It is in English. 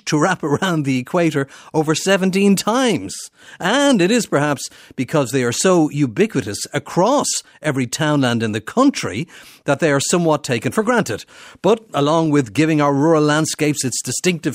to wrap around the equator over 17 times. And it is perhaps because they are so ubiquitous across every townland in the country that they are somewhat taken for granted. But along with giving our rural landscapes its distinctive